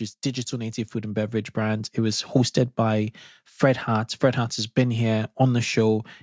digital native food and beverage brand. It was hosted by Fred Hart. Fred Hart has been here on the show.